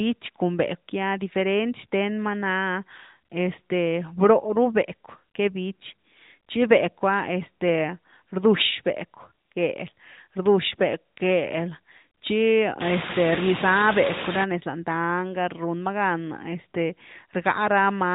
bich, cun becw gy’a diferenci xthen ma na ah este bro ru becw que bich, tchi becw ah, este, rdux becw gel, rdux becw gel, tchi este, rizaa becw ra nez lan dani ga, runma gan este rga ra